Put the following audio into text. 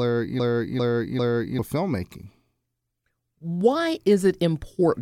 filmmaking. Why is it important